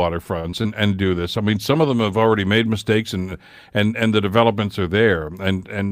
waterfronts and, and do this. I mean, some of them have already made mistakes, and and and the developments are there, and and